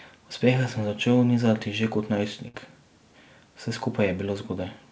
Uspehe sem začel nizati že kot najstnik, vse skupaj je bilo zgodaj.